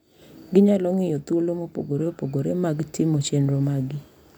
Ginyalo ng’iyo thuolo mopogore opogore mag timo chenro maggi.